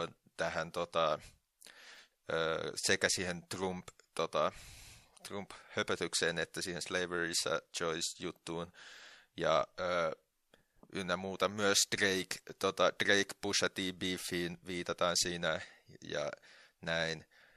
tähän tota, ö, sekä siihen Trump, tota, Trump-höpötykseen että siihen Slavery's choice-juttuun. Ja ö, ynnä muuta. Myös Drake, tota, Drake Pusha T. Beefiin viitataan siinä ja näin.